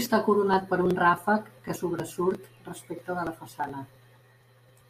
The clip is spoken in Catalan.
està coronat per un ràfec que sobresurt respecte de la façana.